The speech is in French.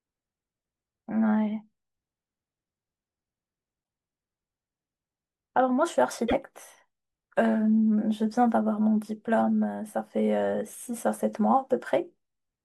Ouais. Alors, moi, je suis architecte. Euh, je viens d'avoir mon diplôme. euh, Ça fait euh, 6 à 7 mois à peu près.